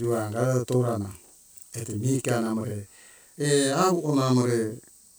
juwa angawe torona eto me kea namore awo namore awo namore